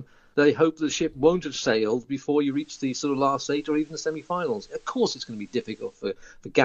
they hope the ship won't have sailed before you reach the sort of last eight or even the semi-finals. Of course, it's going to be difficult for, for